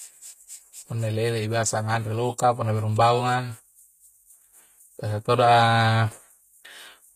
punna ele-ele biasa nganre loka punna beru bangung a' todo a'